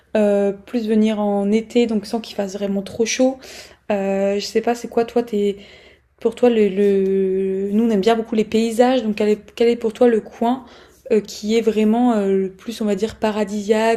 euh, plus venir en été, donc sans qu'il fasse vraiment trop chaud. Euh, je sais pas, c'est quoi toi tes, pour toi le, le- Nous, on aime bien beaucoup les paysages, donc quel est, quel est pour toi le coin euh, qui est vraiment euh, le plus, on va dire, paradisiaque